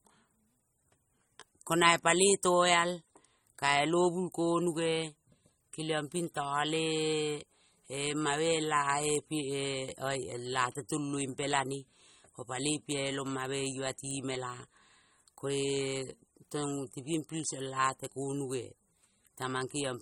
ko na i paloi to-eal kailobul konuge, kelio-ping tole-e-ema ve-ela-ee pi ee oe el a te toloi pelane ko paloi pal paloi pialo-ma me-ve ima ti mela, ko-ee tong tepieng pilsol a te konuge, ta mang